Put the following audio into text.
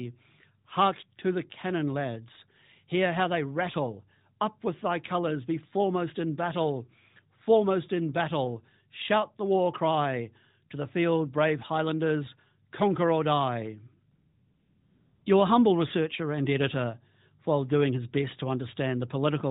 Hark to the cannon, lads. Hear how they rattle. Up with thy colours, be foremost in battle foremost in battle, shout the war cry to the field, brave Highlanders, conquer or die. Your humble researcher and editor, while doing his best to understand the political